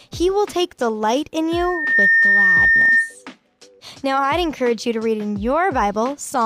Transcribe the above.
he will take delight in you with gladness. Now I'd encourage you to read in your Bible Psalm